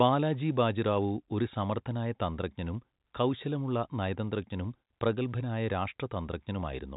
ബാലാജി ബാജിറാവു ഒരു സമർത്ഥനായ തന്ത്രജ്ഞനും കൗശലമുള്ള നയതന്ത്രജ്ഞനും പ്രഗത്ഭനായ രാഷ്ട്രതന്ത്രജ്ഞനുമായിരുന്നു.